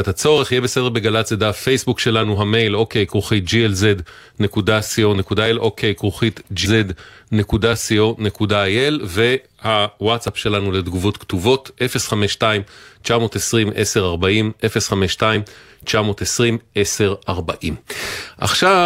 הצורך. יהיה בסדר בגל"צ, זה דף פייסבוק שלנו, המייל, אוקיי, כרוכית glz.co.il, אוקיי, כרוכית glz.co.il, והוואטסאפ שלנו לתגובות כתובות, 052-920-1040, 052-920-1040. עכשיו